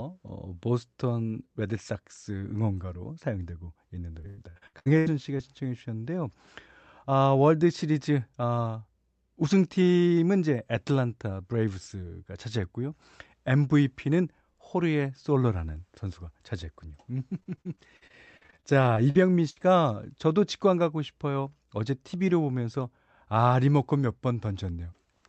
어, 보스턴 레드삭스 응원가로 사용되고 있는 노래입니다. 강혜순 씨가 신청해 주셨는데요. 아, 월드 시리즈 아, 우승팀은 이제 애틀란타 브레이브스가 차지했고요. MVP는 호르의 솔로라는 선수가 차지했군요. 자, 이병민 씨가 저도 직관 가고 싶어요. 어제 TV로 보면서 아, 리모컨 몇 번 던졌네요.